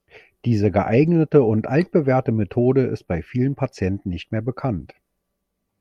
Diese geeignete und altbewährte Methode ist bei vielen Patienten nicht mehr bekannt.